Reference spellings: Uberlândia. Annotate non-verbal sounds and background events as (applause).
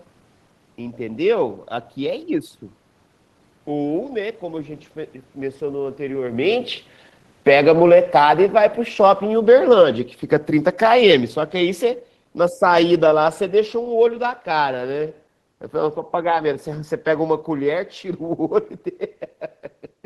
entendeu? Aqui é isso. Ou, né, como a gente fe- mencionou anteriormente, Pega a molecada e vai pro shopping em Uberlândia, que fica 30 km. Só que aí você, na saída lá, você deixa um olho da cara, né? Eu falo, "Qual o pagamento, você você pega uma colher, (laughs) tira o olho, (laughs)